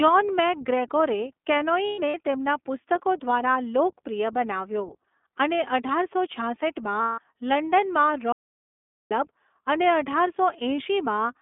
John મૅકગ્રેગોરે કેનોઇંગને તેમના પુસ્તકો દ્વારા લોકપ્રિય બનાવ્યો અને અઢારસો છાસઠમાં લંડનમાં ક્લબ અને અઢારસો એંશીમાં